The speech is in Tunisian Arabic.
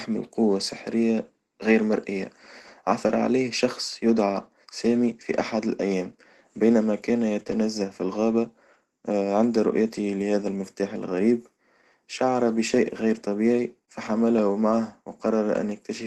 يحمل قوة سحرية غير مرئية، عثر عليه شخص يدعى سامي في أحد الأيام، بينما كان يتنزه في الغابة عند رؤيته لهذا المفتاح الغريب شعر بشيء غير طبيعي فحمله معه وقرر أن يكتشف